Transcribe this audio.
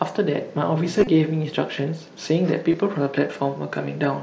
after that my officer gave me instructions saying that people from the platform were coming down